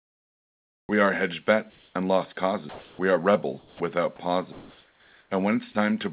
We are hedged bets and lost causes. We are rebels without pauses. And when it's time to